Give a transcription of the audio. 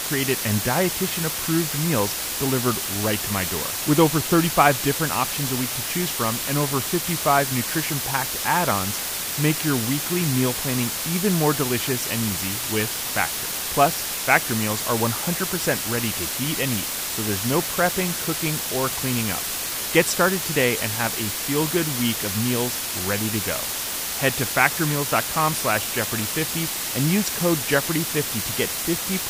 created, and dietitian approved meals delivered right to my door. With over 35 different options a week to choose from and over 55 nutrition packed add ons, make your weekly meal planning even more delicious and easy with Factor. Plus, Factor meals are 100% ready to heat and eat, so there's no prepping, cooking, or cleaning up. Get started today and have a feel good week of meals ready to go. Head to factormeals.com slash Jeopardy50 and use code Jeopardy50 to get 50%